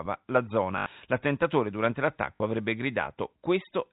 la zona. L'attentatore durante l'attacco avrebbe gridato questo è